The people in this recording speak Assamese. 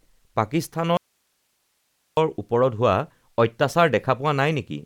পাকিস্তানত ওপৰত হোৱা অত্যাচাৰ দেখা পোৱা নাই নেকি?